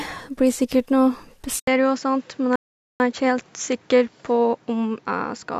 Blir sikkert noe Pstereo og sånt, men jeg er itj helt sikker på om jeg skal